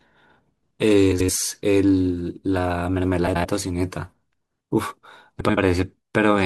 es el, la mermelada de tocineta. Uf, me parece pero